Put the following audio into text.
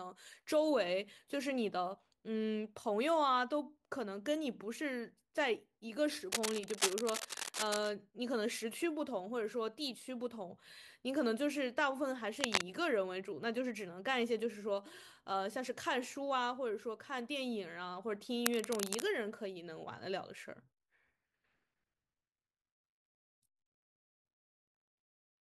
能周围就是你的嗯朋友啊，都可能跟你不是在一个时空里。就比如说，呃，你可能时区不同，或者说地区不同，你可能就是大部分还是以一个人为主，那就是只能干一些就是说，呃，像是看书啊，或者说看电影啊，或者听音乐这种一个人可以能玩得了的事儿。